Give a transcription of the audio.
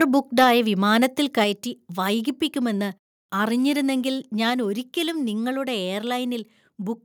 overbooked ആയ വിമാനത്തിൽ കയറ്റി വൈകിപ്പിക്കുമെന്ന് അറിഞ്ഞിരുന്നെങ്കിൽ ഞാൻ ഒരിക്കലും നിങ്ങളുടെ എയർലൈനിൽ ബുക്ക്